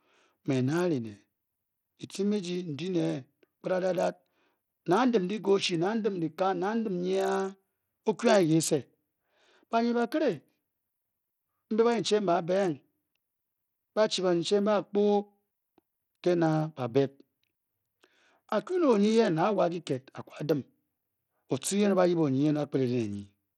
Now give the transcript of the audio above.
me nda-ri ne dyityem eji ndyi neen kparadadat nang n-dim dyigostu nang n-dim dyikan nang n-dim nya o-kyu n anyi ke kyise banyinyi bakiri mbe banyincheng mbe ba-be ng baa-chi banyincheng baa-kpu ke na babel A-kyu ne onyi eyen aa-was kyikit a-dim ocin eyen o-bayip a o-kpet ere ne nyi